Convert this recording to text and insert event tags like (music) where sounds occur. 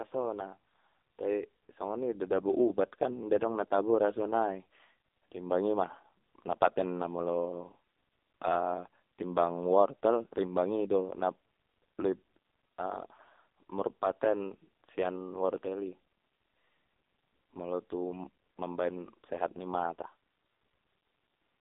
rasona tai songoni do dabo ubat kan inda dong na tabo raso nai rimbang i ma na patenna molo a timbang wortel rimbang i do na (unintelligible) mur paten sian wortel i molo tu mambaen sehat ni mata.